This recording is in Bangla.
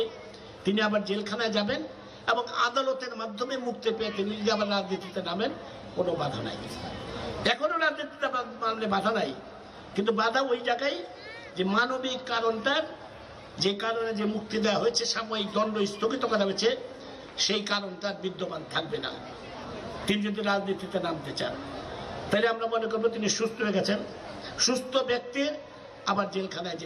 তিনি আবার জেলখানায় যাবেন এবং আদালতের মাধ্যমে মুক্তি পেয়ে তিনি যদি আবার রাজনীতিতে নামেন কোনো বাধা নাই এখনও রাজনীতিতে মানলে বাধা নাই কিন্তু বাধা ওই জায়গায় যে মানবিক কারণটার যে কারণে যে মুক্তি দেওয়া হয়েছে সাময়িক দণ্ড স্থগিত করা হয়েছে সেই কারণটা বিদ্যমান থাকবে না তিনি যদি রাজনীতিতে নামতে চান তাহলে আমরা মনে করবো তিনি সুস্থ হয়ে গেছেন সুস্থ ব্যক্তির আবার জেলখানায়